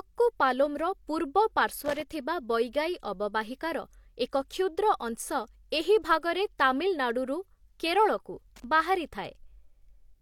ଚକ୍କୁପାଲୋମର ପୂର୍ବ ପାର୍ଶ୍ୱରେ ଥିବା ବୈଗାଇ ଅବବାହିକାର, ଏକ କ୍ଷୁଦ୍ର ଅଂଶ ଏହି ଭାଗରେ ତାମିଲନାଡ଼ୁରୁ କେରଳକୁ ବାହାରିଥାଏ ।